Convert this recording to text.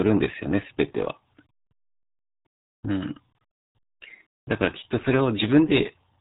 るんですよね、すべては。うん。だからきっとそれを自分で